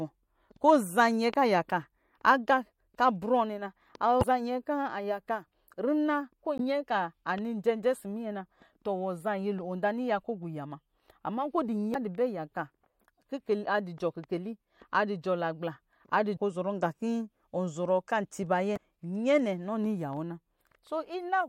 kɔ ɔza nyɛ kɔ an yaka aya kɔ anbrɔ nɛna nyɛ kɔ anyaka rina kɔ ɔyɛ kɔ a ni jɛnsɛ ɔsɔ minyɛ na tɔ wɔ zanyɛlo wɔ zan yiya kɔ ɔgɔ iya muna nyɛ adubɛ yaka kikeli adu jɔɔ kike le, adu jɔɔ nagala adu jɔɔ zɔrɔ nqa kɔ ɔzɔrɔ ka ciba ayɛ nyɛ na nɔ ni yawɔ na ina